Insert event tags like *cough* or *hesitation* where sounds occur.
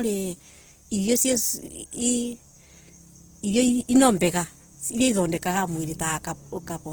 irio *hesitation* ino mbega nicio ithodekaga mwili ta